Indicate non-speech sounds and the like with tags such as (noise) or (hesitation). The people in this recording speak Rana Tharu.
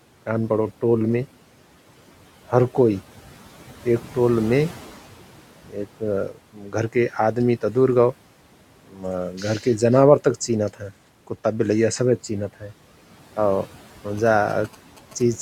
पणो टोलमे हरकोई एक टोलमे एक घरके आदमि त दुर गओ (hesitation) घरके जनावर तक चिनत हयँ कुत्ता विलैया सवय चिनत हयँ । तओ जा चिझ